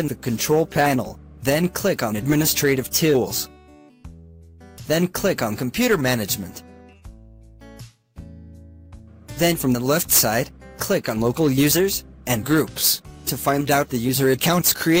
the control panel, then click on administrative tools. Then click on computer management. Then from the left side, click on local users and groups to find out the user accounts created